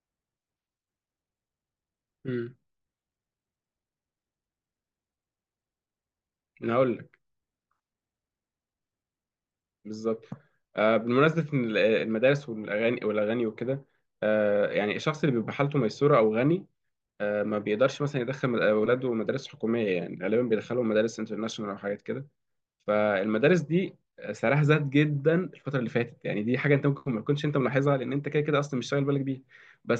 امم انا هقول لك بالظبط آه بالمناسبة إن ال- المدارس والاغاني والاغاني وكده آه يعني الشخص اللي بيبقى حالته ميسورة او غني آه ما بيقدرش مثلا يدخل مد- اولاده مدارس حكومية يعني غالبا بيدخلهم مدارس انترناشونال او حاجات كده فالمدارس دي سعرها زاد جدا الفترة اللي فاتت يعني دي حاجة انت ممكن ما تكونش انت ملاحظها لان انت كده كده اصلا مش شاغل بالك بيها بس